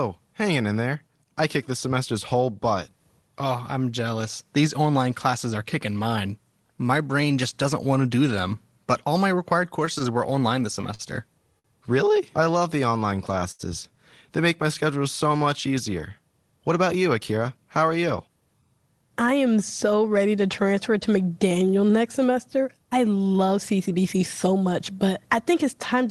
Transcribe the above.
Oh, hanging in there. I kicked the semester's whole butt. Oh, I'm jealous. These online classes are kicking mine. My brain just doesn't want to do them, but all my required courses were online this semester. Really? I love the online classes. They make my schedule so much easier. What about you, Akira? How are you? I am so ready to transfer to McDaniel next semester. I love CCBC so much, but I think it's time